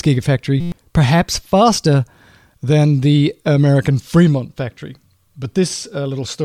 Gigafactory perhaps faster than the American Fremont factory. But this uh, little